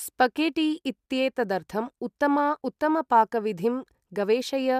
स्पखेठी इत्येतदर्थम् उत्तमा उत्तमपाकविधिं गवेषय